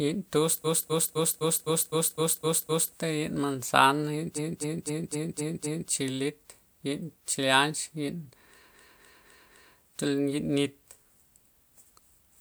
Yi'n tusta', yi'n manzana', yi'n chilit, yi'n chileanch, yi'n nchole yin nit'.